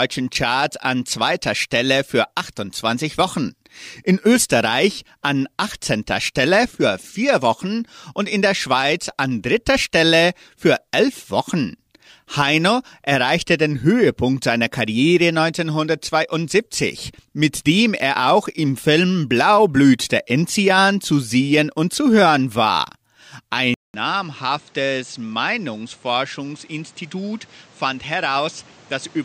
deutschen Charts an zweiter Stelle für 28 Wochen, in Österreich an 18. Stelle für vier Wochen und in der Schweiz an dritter Stelle für elf Wochen. Heino erreichte den Höhepunkt seiner Karriere 1972, mit dem er auch im Film Blau blüht der Enzian zu sehen und zu hören war. Ein namhaftes Meinungsforschungsinstitut fand heraus, dass über